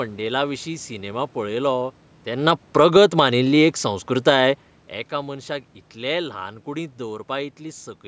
मंडेलाविशीं सिनेमा पळयलो तेन्ना प्रगत मानिल्ली एक संस्कृताय एका मनशाक इतले ल्हान कूडींत दवरपा इतली सकयल्या